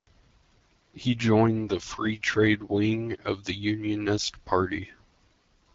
He joined the free-trade wing of the Unionist party.